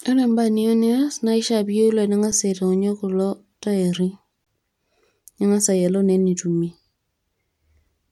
ore ebae niyieu nias, naa ing'as ayiolou enintayunye kulo tairi, ningas ayiolu naa enitumie.